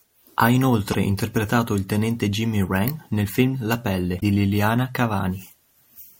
Ha inoltre interpretato il tenente Jimmy Wren nel film "La pelle" di Liliana Cavani.